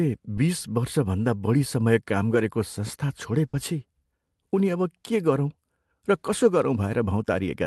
बिस वर्षभन्दा बढी समय काम गरेको संस्था छोडेपछि, उनी अब के गरौँ र कसो गरौँ भएर भौँतारिएका